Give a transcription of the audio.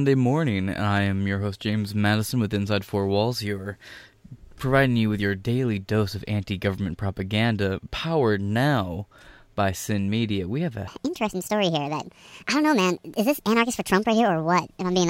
morning. I am your host, James Madison, with Inside Four Walls here, providing you with your daily dose of anti government propaganda, powered now by Sin Media. We have an interesting story here that I don't know, man. Is this anarchist for Trump right here, or what? If I'm being